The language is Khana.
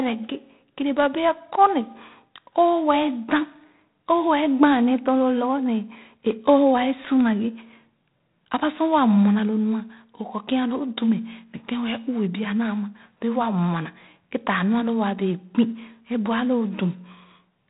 ɛrɛ vhe keerɛ ba bee kɔ ne o wɛɛ dah o waa gbaa nee tɔn loo lorgor nee e o waa su na ghe aba su waa mue naa lo nu a o kɔ mɛ kèn a lo dum ne kèn wɛɛ uue bua naa ma bee waa mua naa e fah nu a lo waa bee gbi e bu alo dum